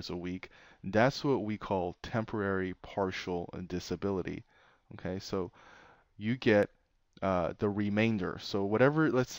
a week, that's what we call temporary partial disability. Okay, so you get uh, the remainder. So whatever, let's